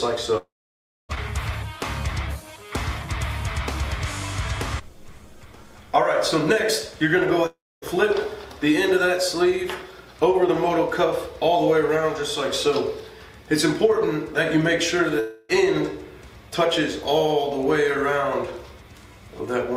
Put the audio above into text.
like so. All right, so next you're gonna go flip the end of that sleeve over the moto cuff all the way around just like so. It's important that you make sure that end touches all the way around of that